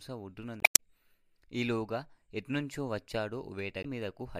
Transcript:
ఒడ్డున ఈలోగా ఎట్నుంచో వచ్చాడో వేటగాడు మీదకు